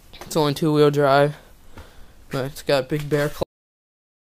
It's only two wheel drive, but it's got big bear claws